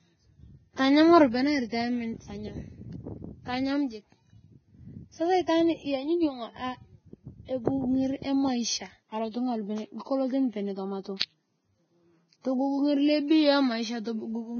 tanyam ngaropiyae nguna sasa ngitunga lupenisomato eyogenger emaisha